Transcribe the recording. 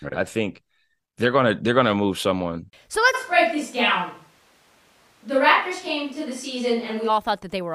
right. I think they're going to they're going to move someone. So let's break this down. The Raptors came to the season and we all thought that they were